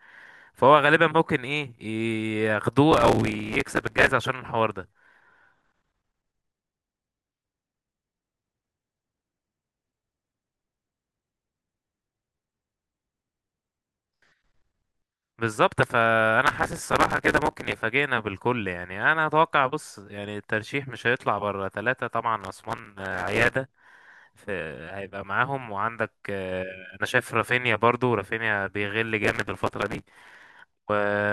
فهو غالبا ممكن ايه ياخدوه او يكسب الجائزة عشان الحوار ده بالظبط فانا حاسس الصراحة كده ممكن يفاجئنا بالكل يعني انا اتوقع بص يعني الترشيح مش هيطلع بره ثلاثة طبعا عثمان آه، عيادة في هيبقى معاهم وعندك آه، انا شايف رافينيا برضو رافينيا بيغل جامد الفترة دي و...